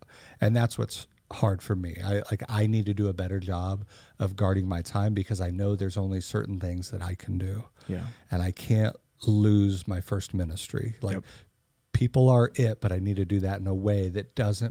And that's what's hard for me. I like I need to do a better job of guarding my time because I know there's only certain things that I can do. Yeah. And I can't lose my first ministry. Like yep. people are it, but I need to do that in a way that doesn't